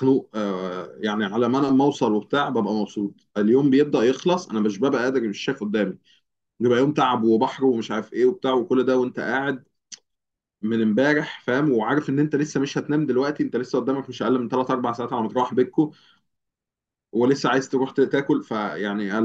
مخنوق آه، يعني على ما انا ما اوصل وبتاع ببقى مبسوط اليوم بيبدا يخلص انا مش ببقى قادر مش شايف قدامي بيبقى يوم تعب وبحر ومش عارف ايه وبتاع وكل ده وانت قاعد من امبارح فاهم وعارف ان انت لسه مش هتنام دلوقتي انت لسه قدامك مش اقل من 3 4 ساعات على ما تروح بيتكو ولسه عايز تروح تاكل فيعني قال